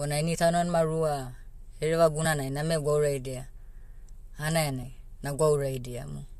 Bona ini taunmanima rua, hereva gunanai name gwauraidia, hanaianai, na gwauraidiamu.